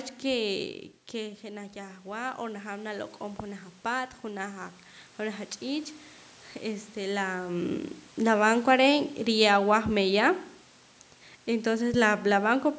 kee ke je' yajwaa o najaam naloq'om junaj apaat junaj a junaj ach'iich' je' este laa la banco are' riye' awah meeya entonces laa la banco